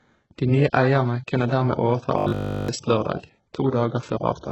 De nye eierne kunne dermed overta allerede sist lørdag, to dager før